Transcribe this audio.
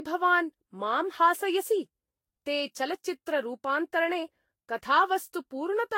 भवान् मां हासयसि? ते चलच्चित्ररूपान्तरणे कथावस्तु पूर्णतः